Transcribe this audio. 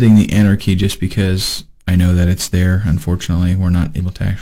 hitting the enter key just because I know that it's there. Unfortunately, we're not able to actually